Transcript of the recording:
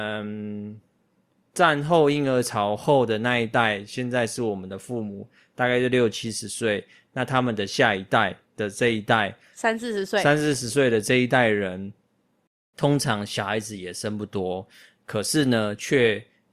嗯，战后婴儿潮后的那一代，现在是我们的父母，大概就六七十岁。那他们的下一代的这一代，三四十岁，三四十岁的这一代人，通常小孩子也生不多，可是呢，却